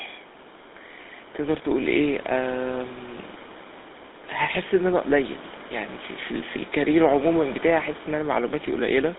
تقدر تقول ايه آم، هحس ان انا قليل يعني في في, ال- في الكارير عموما بتاعي هحس ان انا معلوماتي قليلة